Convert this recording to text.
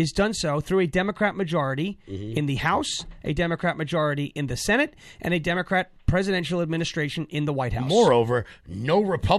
is done so through a Democrat majority mm-hmm. in the House, a Democrat majority in the Senate, and a Democrat presidential administration in the White House. Moreover, no